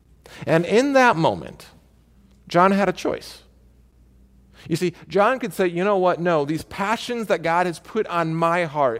And in that moment, John had a choice. You see, John could say, you know what? No, these passions that God has put on my heart,